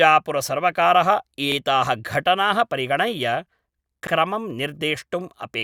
बिजापुरसर्वकारः एताः घटनाः परिगणय्य, क्रमं निर्देष्टुम्